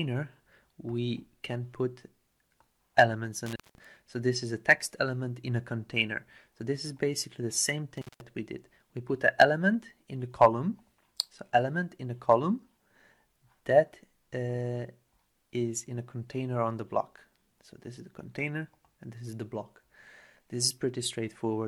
we can put elements in So this is a text element in a container. So this is basically the same thing that we did. We put an element in the column. So element in the column that uh, is in a container on the block. So this is the container and this is the block. This is pretty straightforward,